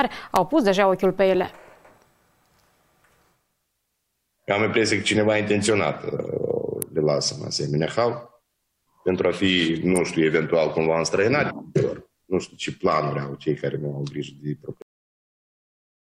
au pus deja ochiul pe ele. Am impresia că cineva intenționat le uh, lasă în asemenea hal pentru a fi, nu știu, eventual cumva înstrăinat. Nu știu ce planuri au cei care nu au grijă de proprietatea